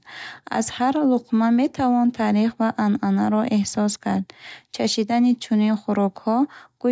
Аз ҳар луқма метавон таърих ва анъанаро эҳсос кард. Чашидани чунин хӯрокҳо